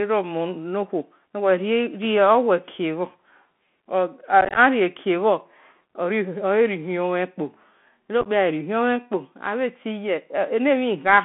riowe kie bho, ogha rio gho kie bho eri ukhion mhen ukpo oghan ri-ukhion mhen-kpo ene mhin gi